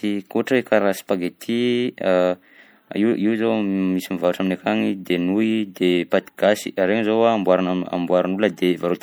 koa ohatra hoe karaha spaghetti, io io zao misy mivarotra aminay akagny; de nouille de paty gasy regny zao a amboarina am- amboarin'olona de varotana